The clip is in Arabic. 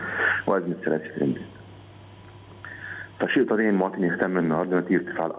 وازمه سلاسل الانتاج فشيء طبيعي المواطن يهتم النهارده نتيجه ارتفاع